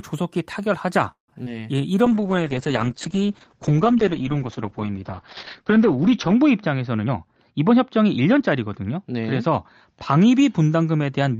조속히 타결하자 네. 예, 이런 부분에 대해서 양측이 공감대를 이룬 것으로 보입니다. 그런데 우리 정부 입장에서는요. 이번 협정이 1년짜리거든요. 네. 그래서 방위비 분담금에 대한